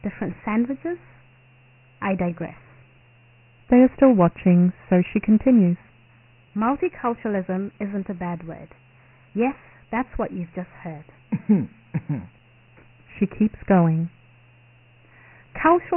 different sandwiches. I digress. They are still watching, so she continues. Multiculturalism isn't a bad word. Yes, that's what you've just heard. she keeps going. Cultural